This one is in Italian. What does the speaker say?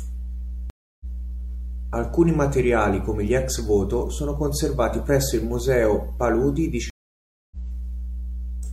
Alcuni materiali come gli ex voto sono conservati presso il museo Paludi di